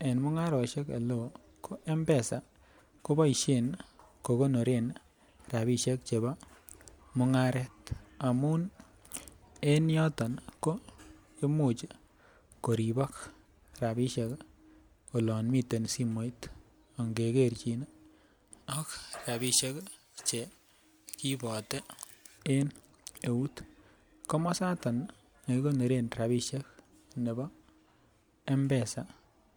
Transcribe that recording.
en mung'arosiek oleo ko mpesa kobaishien kokoniren rabisiek chebo mung'aret. Amuun en yoton ko imuch koribak rabisiek ih , olan miten simoit, angekerchin ak rabisiek ih chekiibote en eut, komasaton nekikonoren rabisiek nebo, mpesa